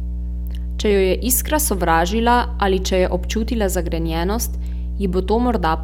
Če jo je Iskra sovražila ali če je občutila zagrenjenost, ji bo to morda